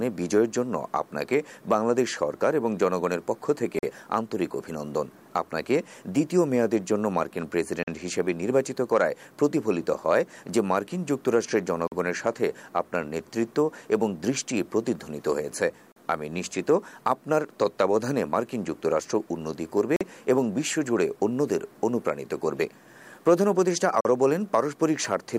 বিজয়ের জন্য আপনাকে বাংলাদেশ সরকার এবং জনগণের পক্ষ থেকে আন্তরিক অভিনন্দন আপনাকে দ্বিতীয় মেয়াদের জন্য মার্কিন প্রেসিডেন্ট হিসেবে নির্বাচিত করায় প্রতিফলিত হয় যে মার্কিন যুক্তরাষ্ট্রের জনগণের সাথে আপনার নেতৃত্ব এবং দৃষ্টি প্রতিধ্বনিত হয়েছে আমি নিশ্চিত আপনার তত্ত্বাবধানে মার্কিন যুক্তরাষ্ট্র উন্নতি করবে এবং বিশ্বজুড়ে অন্যদের অনুপ্রাণিত করবে প্রধান উপদেষ্টা আরও বলেন পারস্পরিক স্বার্থের